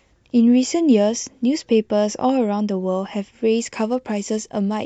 in recent years newspapers all around the world have raised cover prices amid